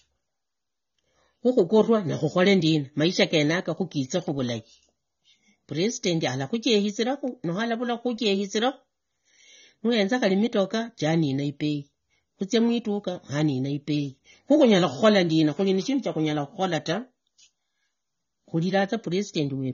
khukhugorwa khumakhukhore ndina khu maisha genago gize vulai, puresidenti alakhujeizakha noo alavulakhukhujeizakhu. Nuhenza midoga nurerehao unyoluza, zinguvu zia yaho zirio. matuma gogo yaho galio. Vulai vwa shipusi ni lwenolo lwa khuyanziranga shipusi shiri na vukhoyi vugari vugari kabisa, khari inzokha shinyala khuinjira munzu tu shipusi nishirio, shinyala khuinjira tu khari khundulu